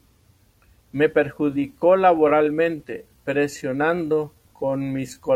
Me perjudicó laboralmente presionando, con mis